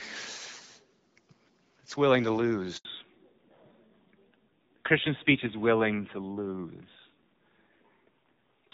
it's willing to lose. Christian speech is willing to lose. Do